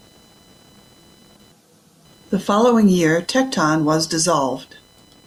The following year Tecton was dissolved.